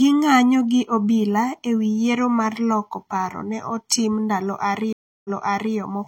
ging’anyo gi obila e wi yiero mar loko paro ne otim ndalo ariyo